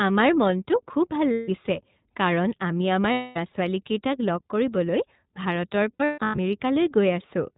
আমাৰ মনটো খুব ভাল লাগিছে কাৰণ আমি আমাৰ ল'ৰা ছোৱালীকেইটাক লগ কৰিবলৈ ভাৰতৰ পৰা আমেৰিকালৈ গৈ আছোঁ।